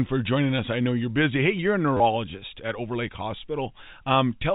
for joining us. I know you're busy. Hey, you're a neurologist at Overlake Hospital. Um, tell